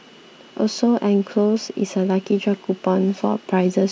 also enclosed is a lucky draw coupon for prizes